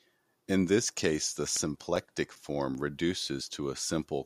In this case the symplectic form reduces to a simple